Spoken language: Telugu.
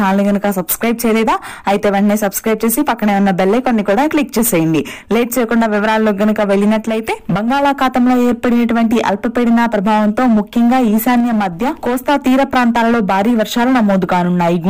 ఛానల్ కనుక సబ్స్క్రైబ్ చేయలేదా అయితే వెంటనే సబ్స్క్రైబ్ చేసి పక్కనే ఉన్న బెల్ ఐకాన్ని కూడా క్లిక్ చేసేయండి లేట్ చేయకుండా వివరాల్లో గనుక వెళ్ళినట్లయితే బంగాళాఖాతంలో ఏర్పడినటువంటి అల్పపీడన ప్రభావంతో ముఖ్యంగా ఈశాన్య మధ్య కోస్తా తీర ప్రాంతాలలో భారీ వర్షాలు నమోదు కానున్నాయి